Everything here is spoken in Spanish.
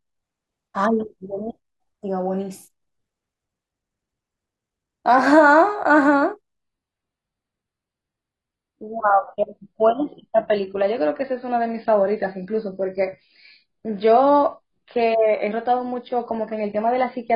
Ay, buenísima, buenísima. Ajá, ajá. Wow, qué buena es esta película. Yo creo que esa es una de mis favoritas incluso, porque yo que he rotado mucho como que en el tema de la psiquiatría